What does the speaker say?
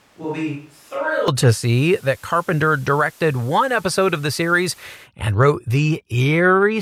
will be thrilled to see that Carpenter directed one episode of the series and wrote the eerie